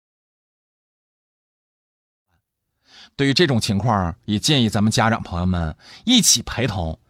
好奇心比较大，正是爱探索的阶段。对于这种情况，也建议咱们家长朋友们一起陪同，